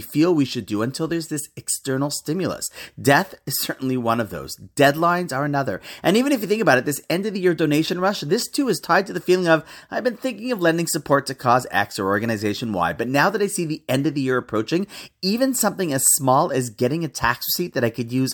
feel we should do until there's this external stimulus. Death is certainly one of those, deadlines are another. And even if you think about it, this end of the year donation rush, this too is tied to the feeling of, I've been thinking of lending support to cause X or organization Y, but now that I see the end of the year approaching, even something as small as getting a tax receipt that I could use